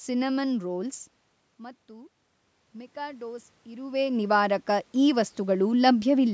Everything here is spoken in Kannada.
ಸಿನಮನ್‍ ರೋಲ್ಸ್, ಮತ್ತು ಮಿಕ್ಯಾಡೋಸ್ ಇರುವೆ ನಿವಾರಕ ಈ ವಸ್ತುಗಳು ಲಭ್ಯವಿಲ್ಲ,